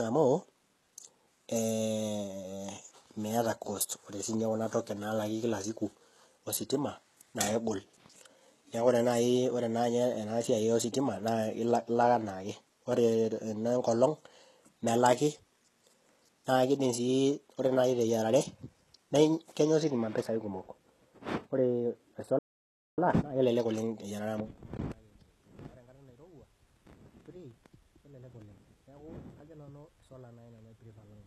amu meeta cost ore sininye Kuna token nalaki kila siku ositima naa kegol neeku ore naaji enasiai ositima naa elak enaake ore ene nkolog melaki naa kidim sii ore naaji teyiarare naa kenyaa ositima@mpesai kumok ore esolar naa kelelek oleng ore enkata nairowua kelelek oleng kajo nanu esolar naaji esidai